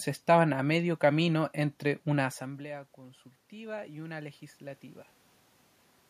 estaban a medio camino entres una asamblea consultiva y una legislativa.